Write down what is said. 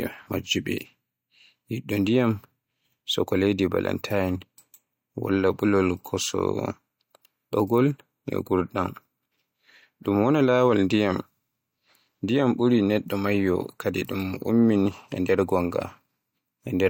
majjuɓe. Yiɗɗo ndiyam so ko leydi Valentine, walla ɓulol so ko doggol, ko gurɗo. Ɗum wona laawol ndiyam, ndiyam ɓuri neɗɗo moƴƴo, kadi ɗum ummin e nder goonga e nder